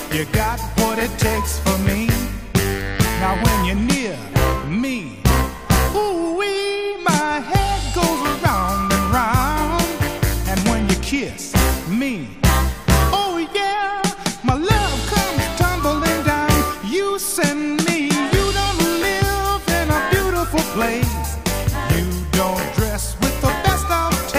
you got what it takes for me. Now when you're near me. kiss me. Oh yeah, my love comes tumbling down. You send me. You don't live in a beautiful place. You don't dress with the best of